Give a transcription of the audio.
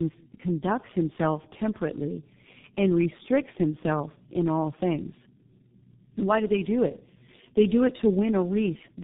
cons- conducts himself temperately and restricts himself in all things. And why do they do it? They do it to win a wreath